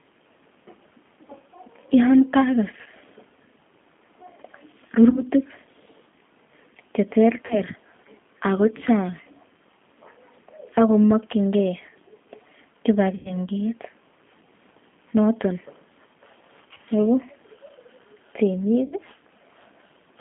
Yan kakes rurutik cheterter ako chang akomakyinke kibakendet not on nebo temik